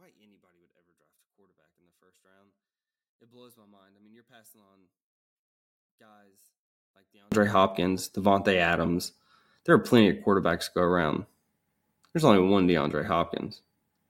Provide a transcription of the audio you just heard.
why anybody would ever draft a quarterback in the first round, it blows my mind. I mean, you're passing on guys like DeAndre Hopkins, Davante Adams. There are plenty of quarterbacks to go around. There's only one DeAndre Hopkins.